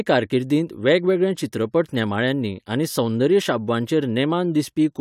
कारकिर्दींत वेगवेगळ्या चित्रपट नेमाळ्यांनी आनी सौंदर्य शाबवांचेर नेमान दिसपी